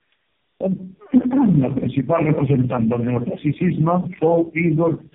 El principal representant del Neoclassicisme fou Ígor